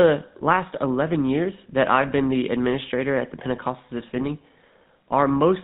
the last 11 years that I've been the administrator at the Pentecostals of Sydney, our most